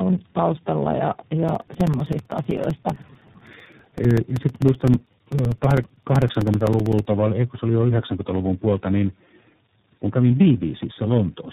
on taustalla ja, ja semmoisista asioista. Sitten muistan 80-luvulta, vai kun se oli jo 90-luvun puolta, niin kun kävin BBCissä Lontoossa,